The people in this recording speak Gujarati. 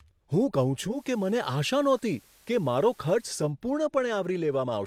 હું કહું છું કે, મને આશા નહોતી કે મારો ખર્ચ સંપૂર્ણપણે આવરી લેવામાં